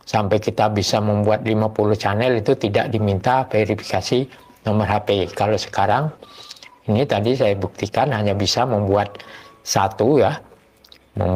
sampai kita bisa membuat 50 channel itu tidak diminta verifikasi nomor HP kalau sekarang ini tadi saya buktikan hanya bisa membuat satu ya